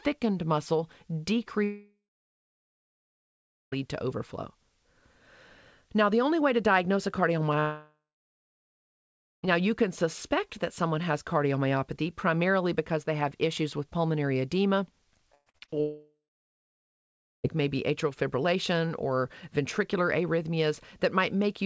thickened muscle, decreased lead to overflow. Now, the only way to diagnose a cardiomyopathy Now, you can suspect that someone has cardiomyopathy primarily because they have issues with pulmonary edema, like maybe atrial fibrillation or ventricular arrhythmias, that might make you